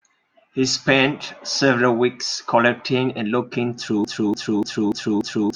He spent several weeks collecting and looking through